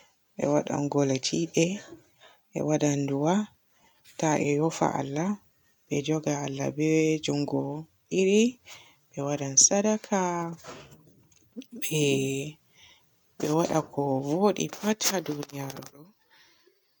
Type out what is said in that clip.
Be waadan goletibe, be waadan du'a, ta e yoofa Allah. Be jooga Allah be joongo didi, be waadan saadaka. Be be waada ko voodi pat haa duniyaru ɗo.